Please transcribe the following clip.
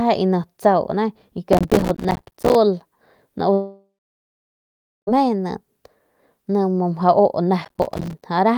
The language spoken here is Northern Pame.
reje y ni tsau ni y kmpiujun nep tsul ni me ni mjau u nep u lanjas u nep